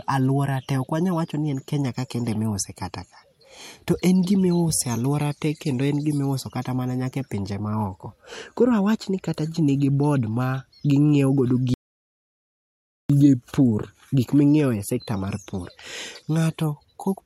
alwora te ok wanyawacho ni en Kenya ka kende emiuse kata ka to en gimiuse alwora te kendo en gimiuso kata mana nyaka e pinje maoko. Koro awachni kata ji ni gi board ma ging'iewo godo gige pur gik ming'iewo e sekta mar pur. Ng'ato